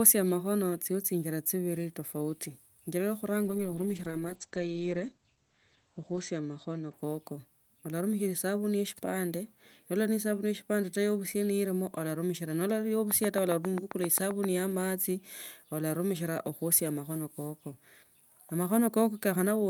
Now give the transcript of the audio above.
khuosia mikhono chilip chinjila tofauti injira ya khuranga yanumishila ya esipande noli na esabuni ya esipande ya busie nelimo ularumishila, nesilimo taa ularumishila ya machi khuosya amakhono amakhono koko kalaba